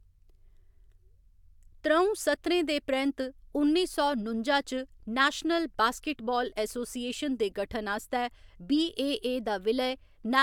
त्रऊं सत्रें दे परैंत्त, उन्नी सौ नुंजा च, नेशनल बास्केटबाल एसोसिएशन दे गठन आस्तै बीएए दा विलय